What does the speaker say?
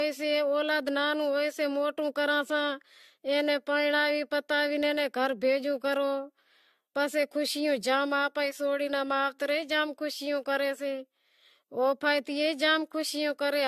سے اولاد ننہو ہوئیسے موٹو کراں اینا پرنڑاوی پسے گھر بھیگو کراں، سوری نا مائتر بھی جام خوشیوں کریں،